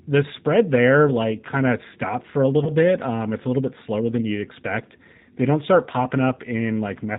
the spread there like kind of stopped for a little bit. Um, it's a little bit slower than you'd expect. They don't start popping up in like